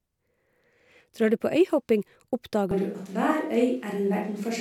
Drar du på øyhopping, oppdager du at hver øy er en verden for